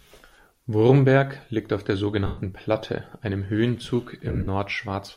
Wurmberg liegt auf der so genannten Platte, einem Höhenzug im Nordschwarzwald.